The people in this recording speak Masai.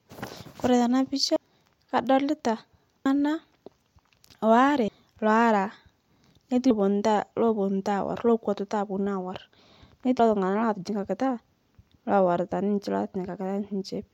Kore tana pisha, kadolita ltung'ana oare loara netii looponuta looputa aaorr lookwatuta aponu aaorr, netii tung'ana lotinyikakita lowarita niche lotinyikakita niche